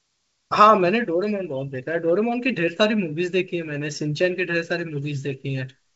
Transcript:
हाँ मैंने डोरेमोन बहुत देखा है डोरेमोन की ढेर सारी मूवीज देखी है मैंने सिंचैन की ढेर सारी मूवीज देखी है